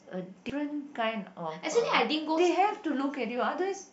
a different kind of a they have to look at you otherwise